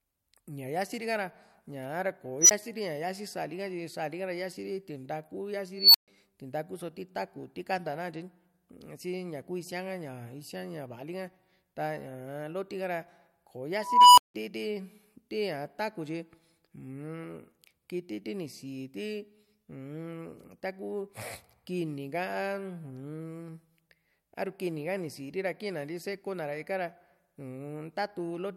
ñaa yasiri ka´ra ña´ra kò´o yasiri a yasi sáa lika tyi sáa lika ra yasiri tintaku yasiri tintaku só ti táku ti kanta nakatye ni sii ña´kuu isáa ha ña isíaa ña va´li ka ta ñaa loti ka ra kò´o ti ti´ña taku tyi uu-m kiti ti ni sii ti uu-m taku kini ka u-n a´ru kini ka ni ssi´ri ra kina ri seko na ra ikara uu-n ntatu loto